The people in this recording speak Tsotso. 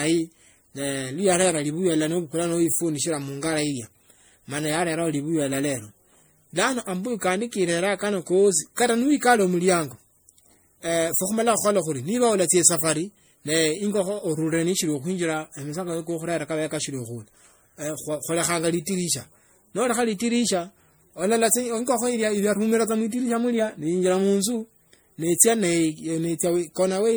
hii ne yalera libuyu lilala ilo, bulano amabuyu kandi kerela kano kosi kata noikale mlango ifwe khumalo khukhola khusi nibola echie khusafari ne ingokho urule no ishila khuinjiro masaa kawe khorela kashili khuola khulekha lidirisha nolekha lidirisha olola saa ingokho, ingokho ilarumola saa mudirisha neinjira munzu nechia, nechia ikonamo